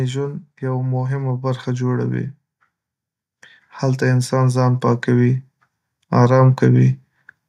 ژوند یوه مهمه برخه جوړوي. هلته انسان ځان پاکوي، ارام کوي،